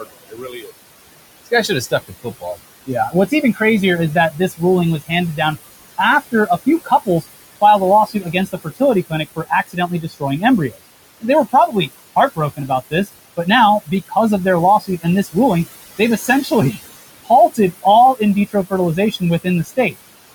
one. It really is. This guy should have stuck to football. Yeah. What's even crazier is that this ruling was handed down after a few couples filed a lawsuit against a fertility clinic for accidentally destroying embryos. And they were probably heartbroken about this, but now, because of their lawsuit and this ruling, they've essentially halted all in vitro fertilization within the state,